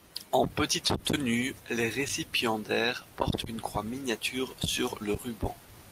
En petite tenue, les récipiendaires portent une croix miniature sur le ruban.